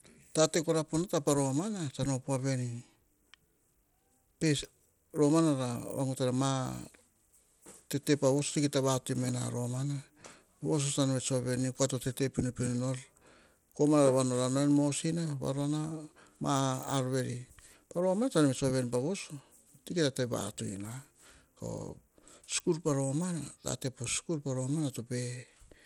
Tate kora pa nata, tsom op voa vene, romana nana vagutana, tetepavoso, kita vatoi mena romana. Voso tsan vets voa veni. Kua to tete pinopino nor komana rova nor a nao en mosina, varona ma ar vatoi noi po sku paromana tate po skul pa romana to pe